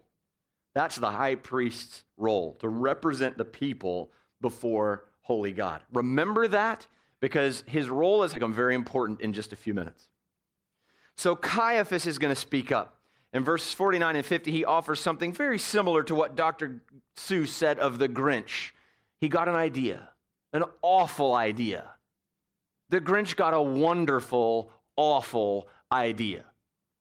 That's the high priest's role, to represent the people before holy God. Remember that because his role as become very important in just a few minutes. So Caiaphas is going to speak up. In verses 49 and 50, he offers something very similar to what Dr. Seuss said of the Grinch he got an idea, an awful idea. The Grinch got a wonderful, awful idea.